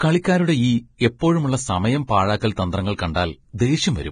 കളിക്കാരുടെ ഈ എപ്പോഴുമുള്ള സമയം പാഴാക്കൽ തന്ത്രങ്ങൾ കണ്ടാൽ ദേഷ്യം വരും.